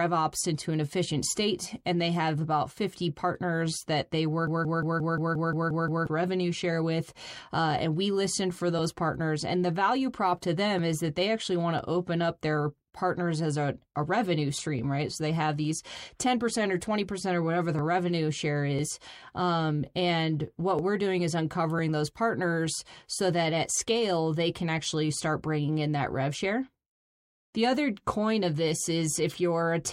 RevOps into an efficient state. And they have about 50 partners that they work revenue share with, uh, and we listen for those partners. And the value prop to them is that they actually want to open up their partners as a, a revenue stream, right? So they have these 10% or 20% or whatever the revenue share is. Um, and what we're doing is uncovering those partners so that at scale, they can actually start bringing in that rev share. The other coin of this is if you're a